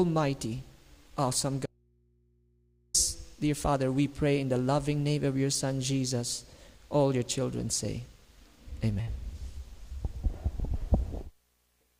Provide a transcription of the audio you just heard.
almighty, awesome God. this, dear Father, we pray in the loving name of your Son, Jesus. All your children say, Amen.